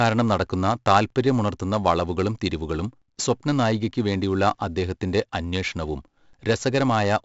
കാരണം നടക്കുന്ന താല്പര്യമുണർത്തുന്ന വളവുകളും തിരിവുകളും സ്വപ്നനായികയ്ക്കുവേണ്ടിയുള്ള അദ്ദേഹത്തിൻ്റെ അന്വേഷണവും രസകരമായ